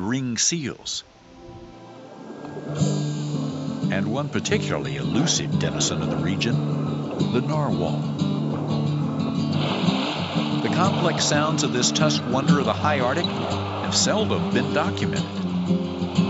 ring seals. And one particularly elusive denizen of the region, the narwhal. The complex sounds of this tusked wonder of the high Arctic have seldom been documented.